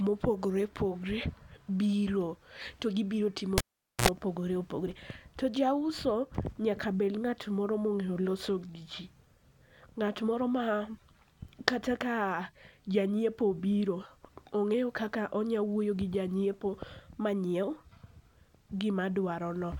mopogore opogore biro, to gibiro timo gikmopogore opogore. To jauso nyaka bed ng'at moro mong'eyo loso gi ji. Ng'at moro ma kata ka janyiepo obiro, ong'eyo kaka onya wuoyo gi janyiepo manyiew gima dwarono.